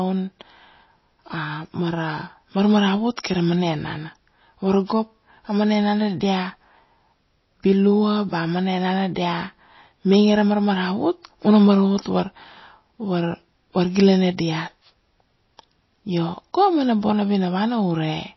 loun mara marmaravut keira mana ainana, vorogop amana ainana dia bilua, ba amana ainana dia manga ra marmaravut, una maravut var var- vargilene diat io go amana bona vinana ure.